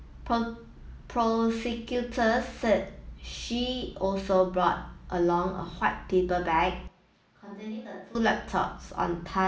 prosecutors said she also brought along a white paper bag containing the two laptops on